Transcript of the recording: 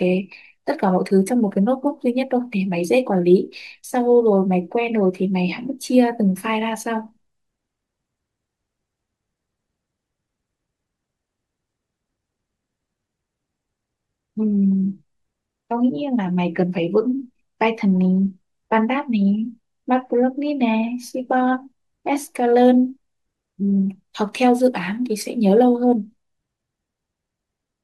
cái tất cả mọi thứ trong một cái notebook duy nhất thôi để mày dễ quản lý sau rồi mày quen rồi thì mày hãy chia từng file ra sau ừ. Tao nghĩ là mày cần phải vững Python này, Pandas này, Matplotlib này, Seaborn, Scikit-learn. Ừ, học theo dự án thì sẽ nhớ lâu hơn.